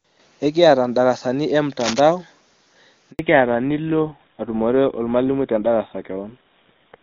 ekiata darasani e mtandao nikiata enilo atumore olmalimui te darasa kewon